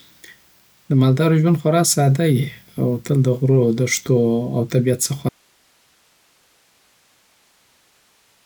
دمالدارو ژوند خوار ساده یی او تل دغرو، دښتو او طبیعت سه خوند